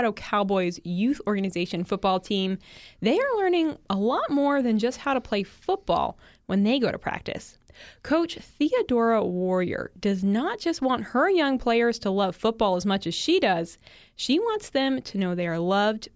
Cowboys Youth Organization football team, they are learning a lot more than just how to play football when they go to practice. Coach Theodora Warrior does not just want her young players to love football as much as she does, she wants them to know they are loved,